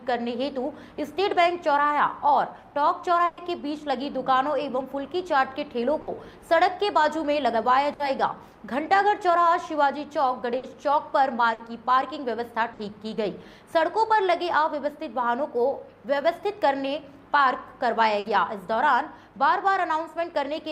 करने हेतु state bank चौराहा और टॉक चौराहे के बीच लगी दुकानों एवं फुल्की चाट के ठेलों को सड़क के बाजू में लगवाया जाएगा घंटाघर चौराहा शिवाजी चौक गणेश चौक पर मार्ग की पार्किंग व्यवस्था ठीक की गई सड़कों पर लगे अव्यवस्थित वाहनों को व्यवस्थित करने पार्क करवाया गया इस दौरान बार बार अनाउंसमेंट करने के